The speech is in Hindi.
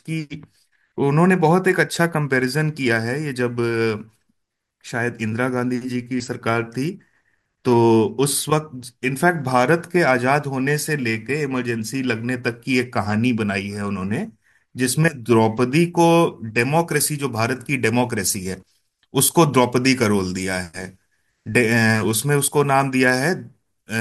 की उन्होंने बहुत एक अच्छा कंपैरिजन किया है ये जब अ, शायद इंदिरा गांधी जी की सरकार थी तो उस वक्त इनफैक्ट भारत के आजाद होने से लेके इमरजेंसी लगने तक की एक कहानी बनाई है उन्होंने जिसमें द्रौपदी को डेमोक्रेसी जो भारत की डेमोक्रेसी है उसको द्रौपदी का रोल दिया है डे- अ, उसमें उसको नाम दिया है अ,